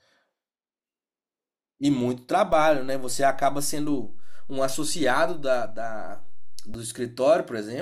E muito trabalho, né? Você acaba sendo um associado da, da- do escritório, por exemplo,